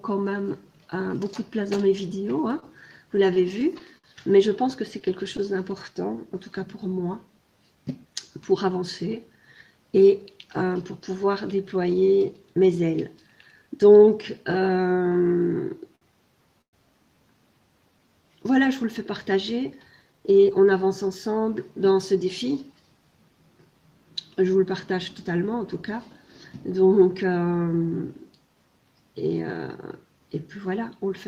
quand même beaucoup de place dans mes vidéos. Hein, vous l'avez vu. Mais je pense que c'est quelque chose d'important, en tout cas pour moi, pour avancer. Et euh, pour pouvoir déployer mes ailes. Donc, euh, voilà, je vous le fais partager et on avance ensemble dans ce défi. Je vous le partage totalement en tout cas. Donc, euh, et, puis voilà, on le fait